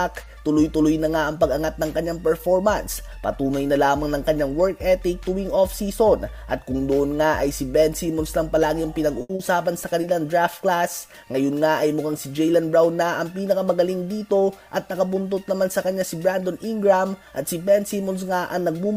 Tuloy-tuloy na nga ang pag-angat ng kanyang performance. Patunay na lamang ng kanyang work ethic tuwing off-season at kung doon nga ay si Ben Simmons lang palagi ang pinag-uusapan sa kanilang draft class, ngayon nga ay mukhang si Jalen Brown na ang pinakamagaling dito at nakabuntot naman sa kanya si Brandon Ingram at si Ben Simmons nga ang nagmumukhang